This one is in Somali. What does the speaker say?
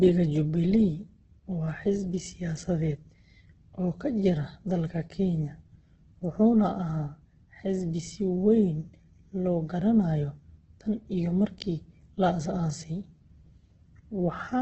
Jubilee waa xisbi siyaasadeed oo ka jira dalka Kenya, wuxuuna ahaa xisbi si weyn loo garanayo tan iyo markii la aasaasay waxaana